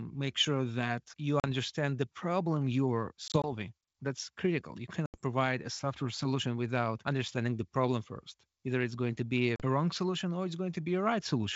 make sure that you understand the problem you're solving. That's critical. You cannot provide a software solution without understanding the problem first. Either it's going to be a wrong solution or it's going to be a right solution,